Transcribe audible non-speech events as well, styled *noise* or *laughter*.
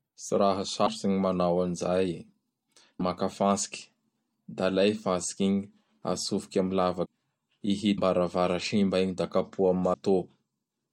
*noise* Tsy raha sarotsy gny manao an zay. Maka fantsiky; da alay fantsiky igny; atsofoky am lavaky i hidim-baravara simba igny da kapoha am marteau.